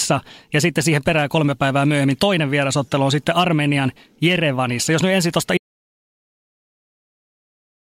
ja sitten siihen perään kolme päivää myöhemmin toinen vierasottelu on sitten Armenian Jerevanissa. Jos nyt ensin tuosta